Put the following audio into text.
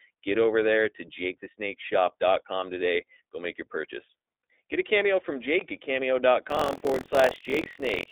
Get over there to jakethesnakeshop.com today. Go make your purchase. Get a cameo from Jake at cameo.com forward slash Jake Snake.